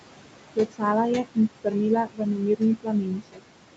Klečala je in strmela v nemirni plamenček.